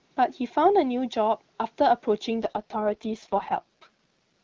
but he found a new job after approaching the authorities for help